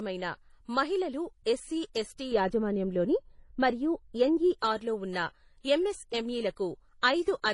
భాగమైన, మహిళలు SC ST యాజమాన్యంలోని మరియు ఎన్ఈఆర్లో ఉన్న ఎంఎస్ఎంఈలకు ఐదు